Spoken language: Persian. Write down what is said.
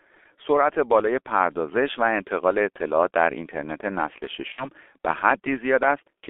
سرعت بالای پردازش و انتقال اطلاعات در اینترنت نسل ششم به حدی زیاد است که